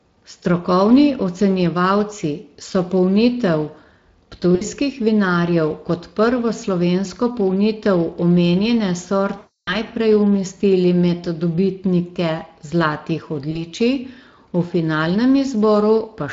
Strokovni ocenjevalci so polnitev ptujskih vinarjev kot prvo slovensko polnitev omenjene sorte najprej umestili med dobitnike zlatih odličij, v finalnem izboru pa